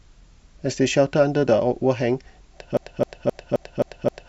as they sheltered under the overhang her